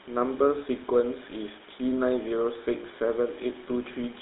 Number sequence IS T nine Zero six seven eight two three